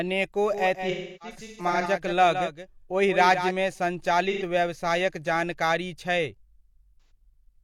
अनेको ऐतिहासिक समाजक लग ओहि राज्यमे संचालित व्यवसायक जानकारी छै।